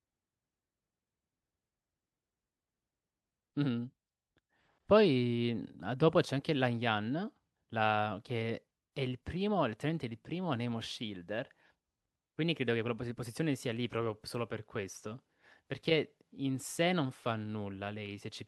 mhm. Poi ah, dopo c'è anche Lan Yan, la- che è il primo, letteralmente il primo Nemo Shielder, quindi credo che quella posi- posizione sia lì proprio solo per questo, perché in sé non fa nulla lei, se ci